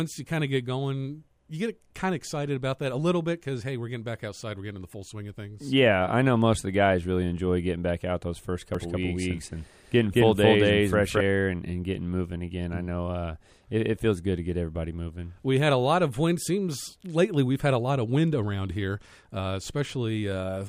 once you kind of get going you get kind of excited about that a little bit because hey, we're getting back outside, we're getting in the full swing of things. Yeah, I know most of the guys really enjoy getting back out those first couple weeks and getting full days and fresh air and, and getting moving again. I know uh, it, it, feels good to get everybody moving. We had a lot of wind. Seems lately we've had a lot of wind around here, uh, especially. Uh,